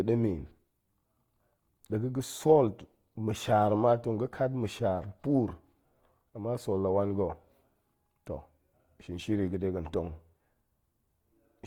ɗemen, la ga̱-ga̱ sool ma̱shaar ma tong ga̱ kat ma̱shaar puur. ama sool la wan ga̱, toh, shin shiri de ga̱n tong